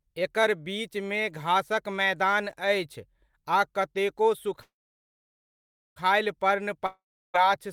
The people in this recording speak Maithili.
एकर बीचमे घासक मैदान अछि आ कतेको सुखायल पर्णपाती गाछ